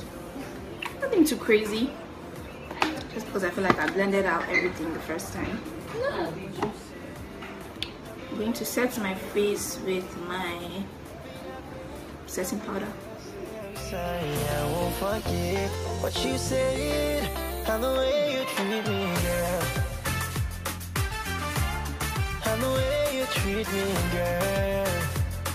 nothing too crazy just because I feel like I blended out everything the first time. No. I'm going to set my face with my setting powder. what you said and the way you treat me, girl. And the way you treat me, girl.